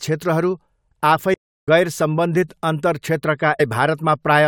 क्षेत्रहरू आफैमा गैरसम्बन्धित अन्तर्क्षेत्रका भारतमा प्रायः